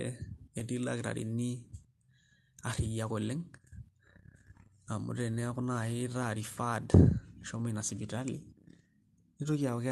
ketii ildakitarini arriyiak oleng' amu eneeku naai itaa referred shomo ina sipitali nitoki aaku